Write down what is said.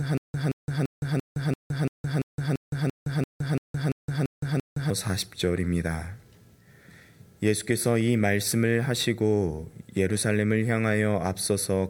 40절입니다. 예수께서 이 말씀을 하시고 예루살렘을 향하여 앞서서